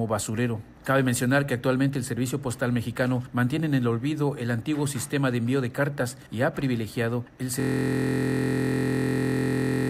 basurero. Cabe mencionar que actualmente el Servicio Postal Mexicano mantiene en el olvido el antiguo sistema de envío de cartas y ha privilegiado el servicio